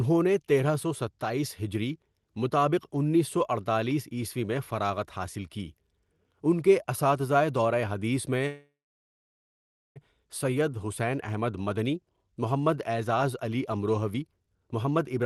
انھوں نے ۱۳۶۷ھ مطابق ۱۹۴۸ء میں فراغت حاصل کی ان کے اساتذۂ دورۂ حدیث میں سید حسین احمد مدنی، محمد اعزاز علی امروہوی، محمد